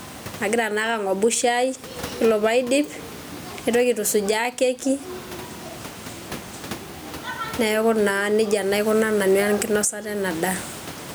agira naake agobu shai, ore pee aidip, naitoki aitusujaa keki, neeku naa nejia naa aikunaa nanu enkinosata ena daa.